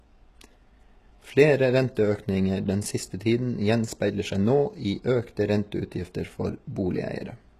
Flere renteøkninger den siste tiden gjenspeiler seg nå i økte renteutgifter for boligeiere.